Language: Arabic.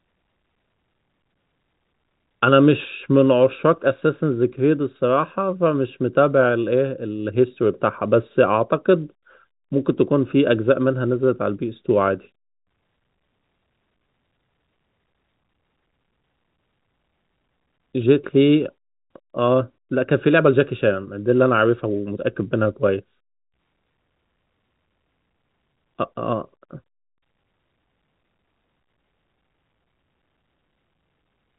انا مش من عشاق اساسنز كريد الصراحه فمش متابع الايه الهيستوري بتاعها بس اعتقد ممكن تكون في اجزاء منها نزلت على البي اس 2 عادي جيت لي اه لا كان في لعبة لجاكي شان دي اللي انا عارفها ومتأكد منها كويس اه اه